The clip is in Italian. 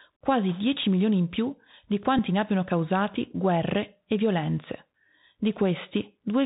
quasi 10 milioni in più di quanti ne abbiano causati guerre e violenze. Di questi,